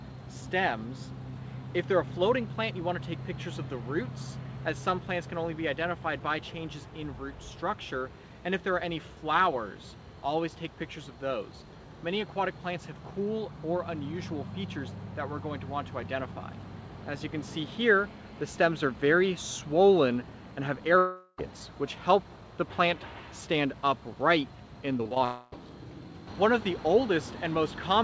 stems if they're a floating plant, you want to take pictures of the roots, as some plants can only be identified by changes in root structure. And if there are any flowers, always take pictures of those. Many aquatic plants have cool or unusual features that we're going to want to identify. As you can see here, the stems are very swollen and have air pockets, which help the plant stand upright in the water. One of the oldest and most common